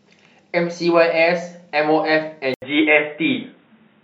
MCYS MOF and GST